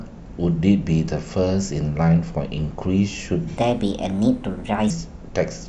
would they be the first in line for an increase should there be A need to raise tax